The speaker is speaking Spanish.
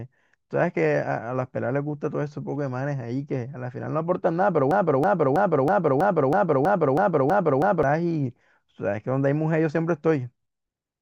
sabes que a, a las peladas les gusta todo ese poco de manes ahí que a la final no aportan nada, pero peladas y sabes que donde hay mujeres yo siempre estoy.